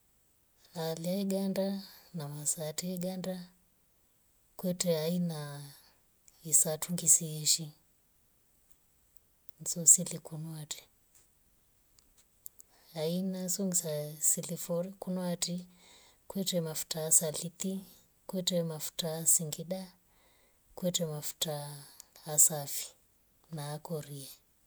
aleganda na maseteganda kutre aina na isatyu ngesiishi msosili kunwa atre. aina sung za siliphori kunuati. kutya mafuta asaliti. kutya mafuta singida. kutya mafuta asafi na korie